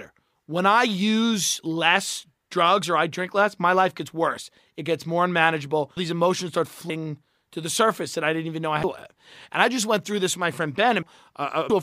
When I use less drugs or I drink less, my life gets worse. It gets more unmanageable these emotions start flooding to the surface that I didn't even know I had with. And I just went through this with my friend Ben. And a, a mutual